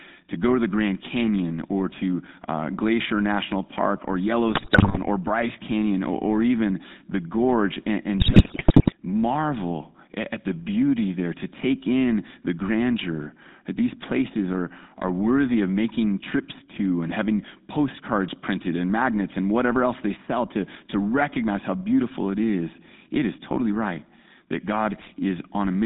to go to the Grand Canyon or to uh, Glacier National Park or Yellowstone or Bryce Canyon or, or even the gorge and, and just marvel at the beauty there, to take in the grandeur that these places are, are worthy of making trips to and having postcards printed and magnets and whatever else they sell to, to recognize how beautiful it is. It is totally right that God is on a